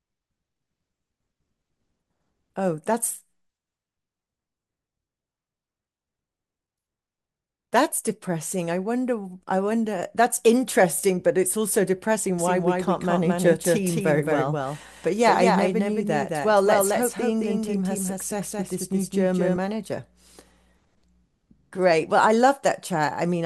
Oh, that's That's depressing. I wonder, I wonder, that's interesting, but it's also depressing why we can't manage a team very well. But yeah, I never knew that. Well, let's hope the England team has success with this new German manager. Great. Well, I love that chat. I mean,